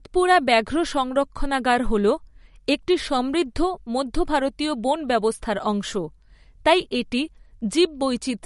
সাতপুরা ব্যাঘ্র সংরক্ষণাগার হল একটি সমৃদ্ধ মধ্য ভারতীয় বন ব্যবস্থার অংশ, তাই এটি জীববৈচিত্র্যে